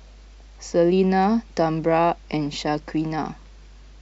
Salina Tambra and Shaquana